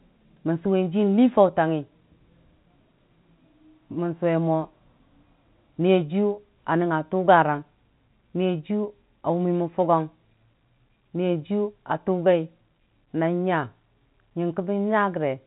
mən suwe jii hii fautang nga mən suwe mo, Niiyajiiyʊ a nɨnga tugarana Nii yajiiyʊ a wʊmi mən fʊʊ Nii yajii yʊ a mʊgai nan nya nyəkə bən nya gəre